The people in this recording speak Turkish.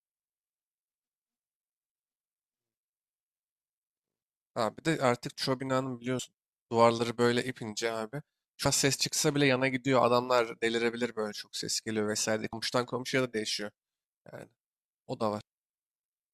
Ha, bir de artık çoğu binanın biliyorsun duvarları böyle ipince abi. Çok az ses çıksa bile yana gidiyor. Adamlar delirebilir böyle çok ses geliyor vesaire. diye. Komşudan komşuya da değişiyor. Yani o da var.